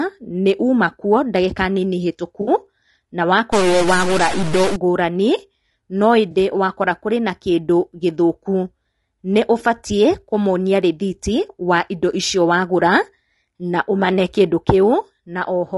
nĩ uma kuo ndagĩka nini hetũku, na wakorwo wagũra indo ngũrani, no ĩndĩ wakora kũrĩ na kĩndũ gĩthũkũ. Nĩ ũbatiĩ kũmonĩa rĩthiti wa indo icio wagũra na ũmane kĩndũ kĩu, na oho